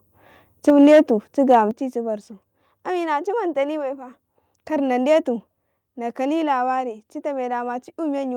ci gamati ci barsu amina ci mantani baifa kar na dentu na kali labarta ci tame dama ci''yu menyi